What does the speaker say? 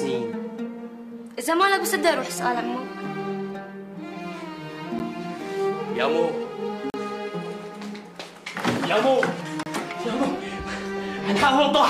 سنين إذا مالك بصدق روح اسأل عمك يا مو يا مو يا مو الحق وضاح